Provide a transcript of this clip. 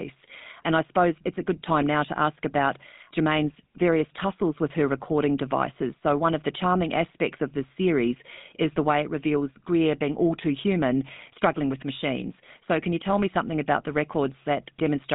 place. And I suppose it's a good time now to ask about Germaine's various tussles with her recording devices. So, one of the charming aspects of this series is the way it reveals Greer being all too human, struggling with machines. So, can you tell me something about the records that demonstrate